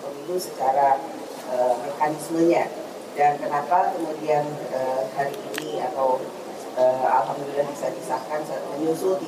pemilu secara e, mekanismenya. Dan kenapa kemudian e, hari ini atau e, alhamdulillah bisa disahkan menyusul